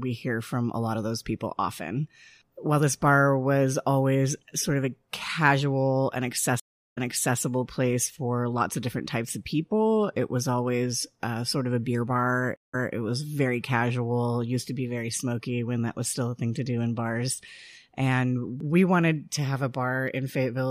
we hear from a lot of those people often. While this bar was always sort of a casual and accessible place for lots of different types of people, it was always uh, sort of a beer bar. It was very casual, used to be very smoky when that was still a thing to do in bars and we wanted to have a bar in Fayetteville